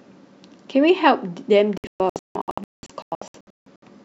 can we help them defer some of these costs